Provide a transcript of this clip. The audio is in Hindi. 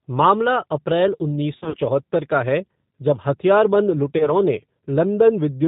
मामला अप्रैल उन्नीस सौ चौहत्तर का है, जब हथियारबंद लुटेरों ने लंदन विद्युत